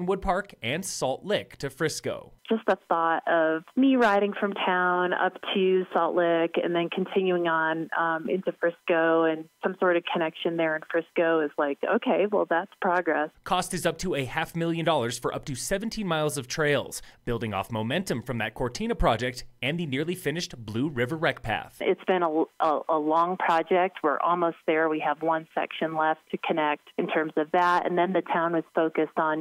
Park, and Salt Lick to Frisco just the thought of me riding from town up to Salt Lick and then continuing on um, into Frisco and some sort of connection there in Frisco is like, okay, well, that's progress. Cost is up to a half million dollars for up to 17 miles of trails, building off momentum from that Cortina project and the nearly finished Blue River Rec Path. It's been a, a, a long project. We're almost there. We have one section left to connect in terms of that. And then the town was focused on